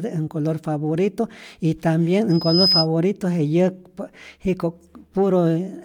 jete äj ncolor favorito y tambien äj ncolor favorito je yäkpä, jiko' puro e